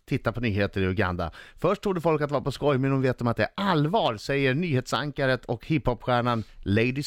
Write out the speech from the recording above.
titta på nyheter i Uganda. Först trodde folk att det var på skoj, men nu vet de att det är allvar, säger nyhetsankaret och hiphopstjärnan Lady